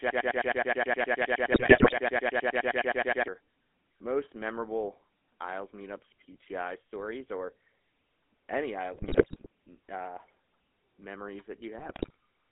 Shannon, your most memorable Isles meetups PTI stories or any Isles meetups uh, memories that you have.